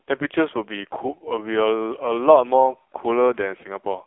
temperatures will be cool will a lot more cooler than Singapore